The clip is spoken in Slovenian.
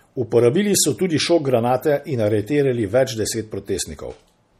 Uporabili so tudi šok granate in aretirali več deset protestnikov.